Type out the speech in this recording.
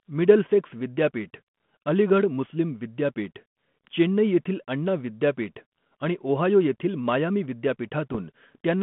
Middlesex विद्यापीठ, अलीगढ मुस्लीम विद्यापीठ, चेन्नई येथील अण्णा विद्यापीठ आणि ओहायो येथील मायामी विद्यापीठातून त्यांना